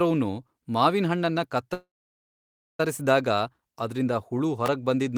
ಮಾರೋವ್ನು ಮಾವಿನ್ಹಣ್ಣನ್ನ ಕತ್ತರಿಸ್ದಾಗ ಅದ್ರಿಂದ ಹುಳು ಹೊರಗ್ಬಂದಿದ್